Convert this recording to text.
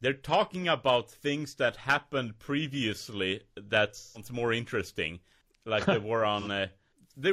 they're talking about things that happened previously that more interesting, like they were on. Uh, they